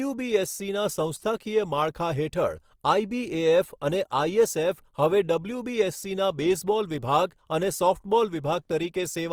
ડબલ્યુબીએસસીના સંસ્થાકીય માળખા હેઠળ, આઇબીએએફ અને આઇએસએફ હવે ડબલ્યુબીએસસીના બેઝબોલ વિભાગ અને સોફ્ટબોલ વિભાગ તરીકે સેવા